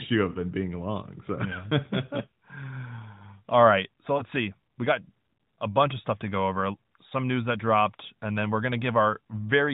issue of them being long. So. Yeah. all right. So let's see. We got a bunch of stuff to go over. Some news that dropped, and then we're going to give our very